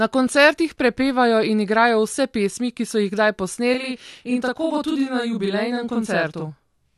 Na koncertih prepevajo in igrajo vse pesmi, ki so jih kdaj posneli, in tako bo tudi na jubilejnem koncertu.